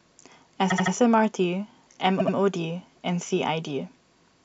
S M R T M O D and C I D